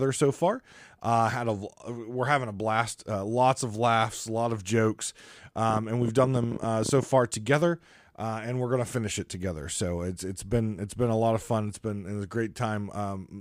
so far. Uh, had a we're having a blast, uh, lots of laughs, a lot of jokes, um, and we've done them so far together. and we're gonna finish it together. So it's it's been it's been a lot of fun. It's been it's a great time um,